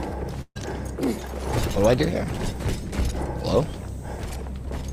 What do I do here? Hello?